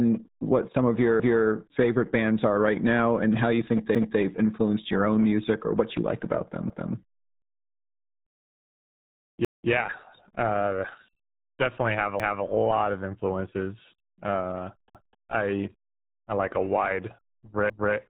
then what some of your favorite bands are right now, and how you think they've influenced your own music or what you like about them. Yeah, uh, definitely have a lot of influences. Uh, I I like a wide